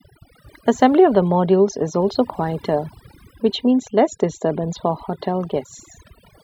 assembly of the modules is also quieter which means less disturbance for hotel guests